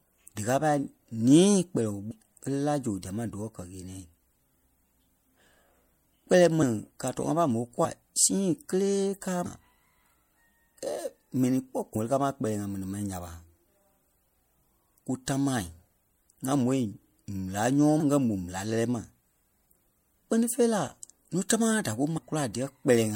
díkaa pâi nii kpɛlɛɛ woo é lɛ́ɛ la zu dîa máŋ díwɔ̂ kɛ-ɣeniɛi. Kpɛlɛɛ mɛni ká tɔɔ ŋa pá mò kûa sîi kélee káa kɛɛ mɛni kpɔ kpɔ́ wɛ́li káa ma a kpɛlɛɛ-ŋai mɛni mai nya ɓa kú támaa, ŋa môi m̀éla nyɔ́mɔɔ ŋgɛ mó m̀éla lɛ́lɛɛ ma. Kpɛ́ni fêi la núu támaa da kú kúla díyɛɛ kpɛlɛɛ-ŋai